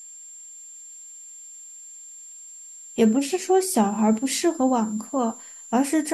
也不是说小孩儿不适合网课，而是针